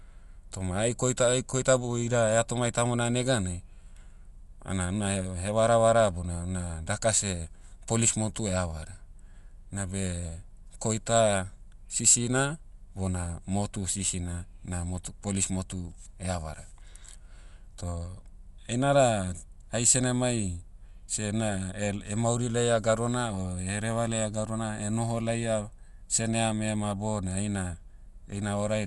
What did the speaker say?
Toma ai koita- ai koitabu ida eatomai tamona neganai, ana una he- hevaravara bona una dakase, polis motu ehavara. Nabe, koita sisina, bona motu sisina, na motu- polis motu ehavara. Toh, einada, ai senemai, seh na, el- emauri laia gadona o hereva laia gadona noho laia, seneam ema bona heina- heina horai